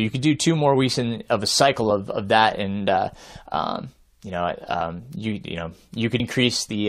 you could do two more weeks in, of a cycle of of that, and uh, um, you know um, you you know you could increase the.